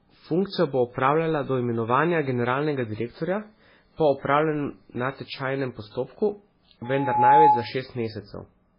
Funkcijo bo opravljala do imenovanja generalnega direktorja po opravljenem natečajnem postopku, vendar največ za šest mesecev.